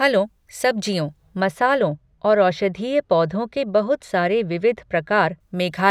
फलों, सब्जियों, मसालों और औषधीय पौधों के बहुत सारे विविध प्रकार मेघालय